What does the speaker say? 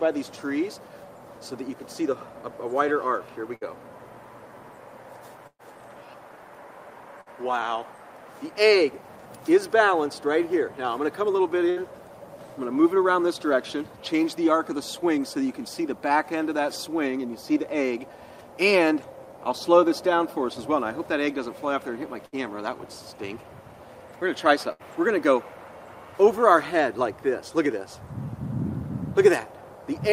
by these trees so that you could see the, a, a wider arc. Here we go. Wow. The egg is balanced right here. Now I'm going to come a little bit in. I'm going to move it around this direction, change the arc of the swing so you can see the back end of that swing and you see the egg. And I'll slow this down for us as well. And I hope that egg doesn't fly off there and hit my camera. That would stink. We're going to try something. We're going to go over our head like this. Look at this. Look at that. The